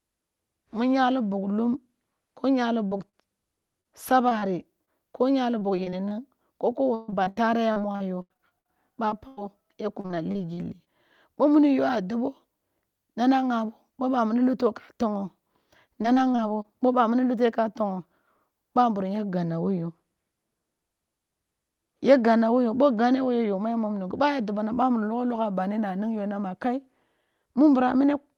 mur nyali bugh lum, ko nyali bugh sabari, ko nyali bugh yininig bo ko woni ɓan tare ɓa pagho ya kumna ligilli. Bo mini yo a dọbọ nana ng abo, ɓo ɓa mini lutto ka tọngọ nana ng abo, bo ɓa mii lutte ka tọngọ ɓamburum ya ganna wo yo, ya ganna wo yo, ọo ganne wo yo yo ma ya mọm nunggo ba ya dọbọ na ọamburum lọgha bandi na ning ma kai mun bra mini